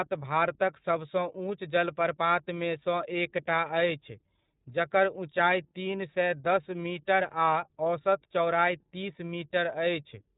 भारतक सबसँ ऊँच जलप्रपातमे सँ एकटा अछि जकर ऊँचाइ तीन सए दस मीटर आ औसत चौड़ाइ तीस मीटर अछि।